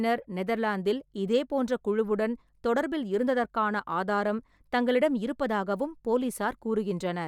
நெதர்லாந்தில் இதே போன்ற குழுவுடன் தொடர்பில் இருந்ததற்கான ஆதாரம் தங்களிடம் இருப்பதாகவும் போலீசார் கூறுகின்றனர்.